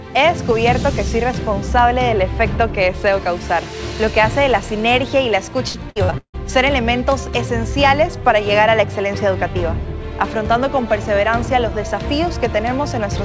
He descubierto que soy responsable del efecto que deseo causar, lo que hace de la sinergia y la escucha activa ser elementos esenciales para llegar a la excelencia educativa, afrontando con perseverancia los desafíos que tenemos en nuestro